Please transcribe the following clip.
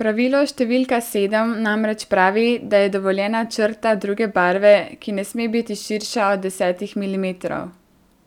Pravilo številka sedem namreč pravi, da je dovoljena črta druge barve, ki ne sme biti širša od desetih milimetrov.